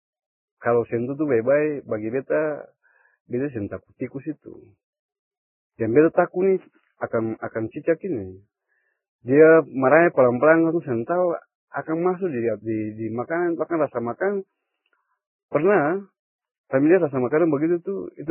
kalo seng tutu bae-bae bagi beta, beta seng taku tikus itu, deng beta taku ni, akang akang-cicak ini, dia maraya palang-palang katong seng tau akang maso di di-makanang akang rasa makanang, parnah sampe dia su rasa makanang bagitu tu, itu